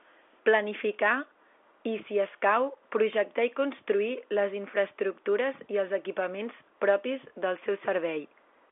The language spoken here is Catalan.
Planificar i, si escau, projectar i construir, les infraestructures i els equipaments propis del seu servei.